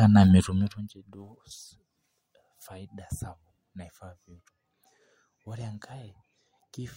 naa metumumito duo faida sapuk naifaa netum, ore enkae